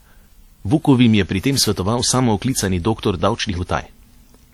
Vukovim je pri tem svetoval samooklicani doktor davčnih utaj.